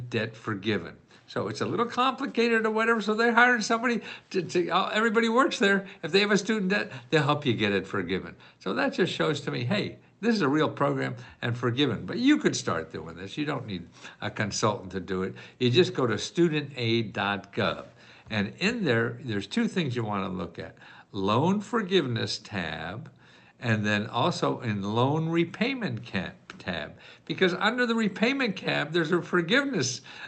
debt forgiven. So it's a little complicated or whatever. So they hired somebody to, to uh, everybody works there. If they have a student debt, they'll help you get it forgiven. So that just shows to me, hey, this is a real program and forgiven. But you could start doing this. You don't need a consultant to do it. You just go to studentaid.gov. And in there, there's two things you want to look at. Loan forgiveness tab, and then also in loan repayment camp tab because under the repayment tab, there's a forgiveness